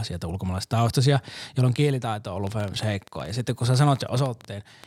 tai taustaisia, jolloin kielitaito on ollut heikkoa. Ja sitten kun sä sanot sen osoitteen,